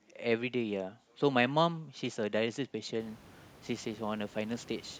everyday ya so my mum she is a dialysis patient she is on a final stage